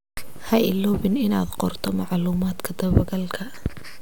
Ha iloobin inaad qorto macluumaadka dabagalka.